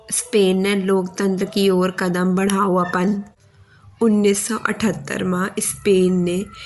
स्पेन ने लोकतंत्र की ओर कदम बढ़ाओ अपन। उन्नीस सौ अठ्ठत्तर मा स्पेन ने